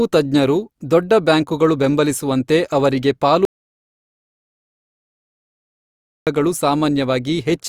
ತಜ್ಞರು, ದೊಡ್ಡ ಬ್ಯಾಂಕುಗಳು ಬೆಂಬಲಿಸುವಂತೆ ಅವರಿಗೆ ಪಾಲುದಾರರು ಸಂಘಗಳು ಸಾಮಾನ್ಯವಾಗಿ ಹೆಚ್ಚಿನ